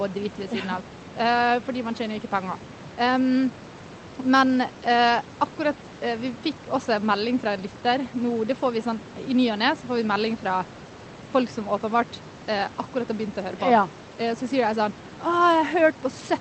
og drit ved siden av. Uh, fordi man tjener ikke penger. Um, men uh, akkurat uh, Vi fikk også melding fra en lytter. Nå, det får vi sånn, I ny og ne får vi melding fra folk som åpenbart akkurat har begynt å høre på. Ja. Eh, så sier de sånn Å, jeg har hørt på